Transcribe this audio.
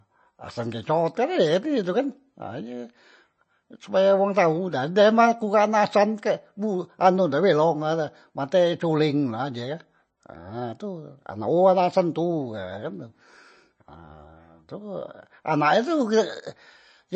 asan kencot kan ade e ye tu kan, ha ni supaya wong tau, "ha dem aku ku kak anak asan kak bu anu day belong mate e culeng tu na" ji e ha tu "oh anak asan tu" ha tu anak e tu gek